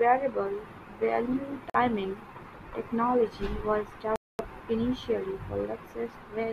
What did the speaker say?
variable valve timing technology was developed initially for Lexus